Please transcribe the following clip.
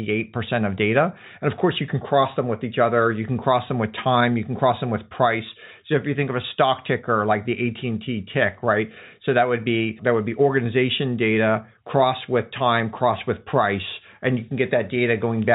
98% of data. And of course, you can cross them with each other. You can cross them with time. You can cross them with price. So if you think of a stock ticker like the AT&T tick, right? So that would be that would be organization data cross with time, cross with price, and you can get that data going